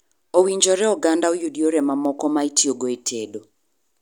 Owinjore oganda oyud yore mamoko mag itiyo go e tedo.